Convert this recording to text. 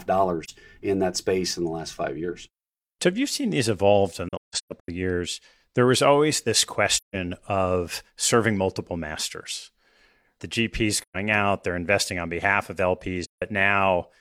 dollars in that space in the last five years so have you seen these evolved in the last couple of years there was always this question of serving multiple masters the GP's going out, they're investing on behalf of LPs, but now